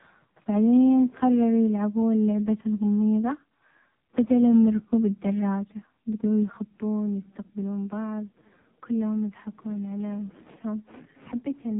وبعدين قرروا يلعبون لعبة الغميظة بدلًا من ركوب الدراجة، بدأوا يخبون ويستقبلون بعظ، كلهم يظحكون عللى نفسهم، حبيت